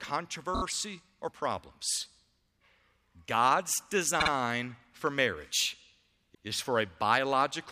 controversy or problems. God's design for marriage is for a biological